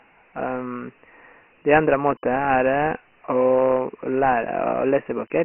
Det andre måte er å lære å lese bøker.